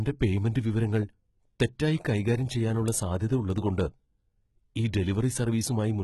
എന്റെ പേയ്മെന്റ് വിവരങ്ങൾ തെറ്റായി കൈകാര്യം ചെയ്യാനുള്ള സാധ്യത ഉള്ളതുകൊണ്ട് ഈ ഡെലിവറി സർവീസുമായി